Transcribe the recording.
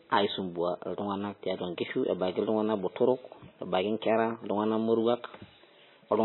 aisumbua iltung'anak tiatua nkishu ebaiki iltung'anak botorok, ebaiki nkera iltung'anak moruak,